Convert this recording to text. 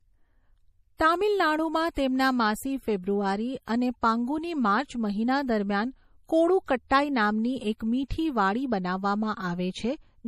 તામિલનાડુમાં તેમના માસી ફેબ્રુઆરી અને પાન્ગુની માર્ચ મહિના દરમિયાન કોળુકટ્ટાઈનામની એક મીઠી વાડી બનાવવામાં આવે છે